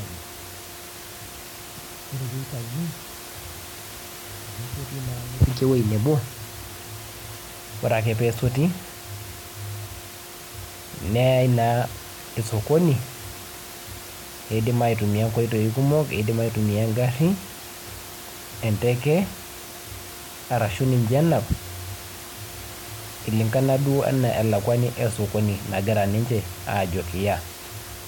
aaun. Ore piitauni, nesoti naa nepiki ewuei nebo, ore ake peesoti neyae naa sokoni iindim aitumia nkoitoi kumok, iindim aitumia engarri, enteke arashu ninye enap eilingana duo enaa elakwani e sokoni nagira ninche aajo kiya